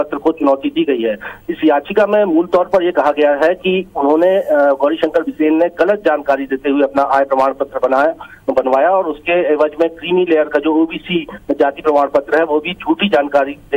पत्र को चुनौती दी गई है इस याचिका में मूल तौर पर यह कहा गया है कि उन्होंने गौरी शंकर बिसेन ने गलत जानकारी देते हुए अपना आय प्रमाण पत्र बनाया बनवाया और उसके एवज में क्रीमी लेयर का जो ओबीसी जाति प्रमाण पत्र है वो भी झूठी जानकारी